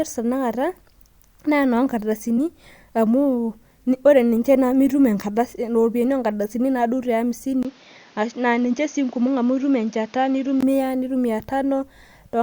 tenakata naa inoo ngardasini amu ore niche nimitum iropiyiani naadou tiamisini ,naa niche sii ingumok amu itum echata, nitum mia tano ,